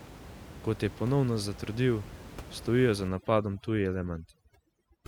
Kot je ponovno zatrdil, stojijo za napadom tuji elementi.